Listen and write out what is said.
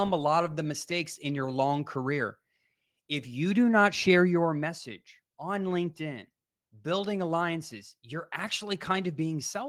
a lot of the mistakes in your long career. If you do not share your message on LinkedIn, building alliances, you're actually kind of being